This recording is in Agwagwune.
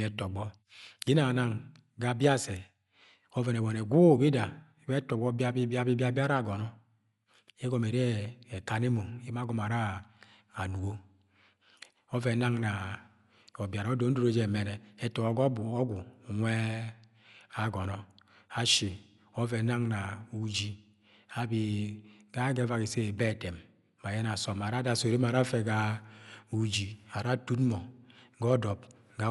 ẹtọgbo. ginana anag ga Biase, ọvẹn ẹbọni egwu yiba yẹ etọgbo biabi, biabi, biabi ara ageno yẹll egomo ere ekana emo, ye emo agomo ara anugo ọvẹn nang na ọbiara odo, ndoro je nbenẹ etọgbo ga ogwu ja ogwu nwe, agọnọ ashi oven nang na asọm be ada sood emo era ada sood afe ga uji ara atun mọ ga ọdọd ga